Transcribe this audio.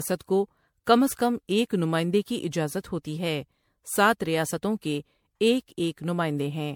ریاست کو کم از کم ایک نمائندے کی اجازت ہوتی ہے سات ریاستوں کے ایک ایک نمائندے ہیں ۔